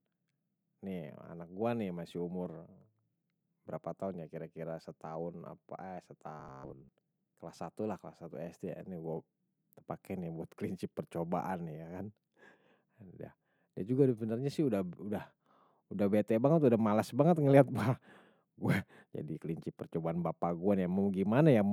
Ini anak gue nih masih umur berapa taon ya, kira-kira setahun apa, eh setahun, kelas satu lah, kelas satu sd. Ini gue tepakin nih buat kelinci percobaan ya kan. Ya juga sebenarnya sih udah, udah, udah bete banget, udah malas banget ngeliat, gue jadi kelinci percobaan bapak gue. Nah yang mau gimana ya,